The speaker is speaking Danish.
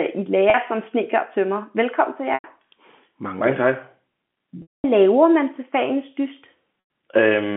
øh, I lærer som snikker og tømmer. Velkommen til jer. Mange tak. tak. Hvad laver man til fagens dyst? Øhm,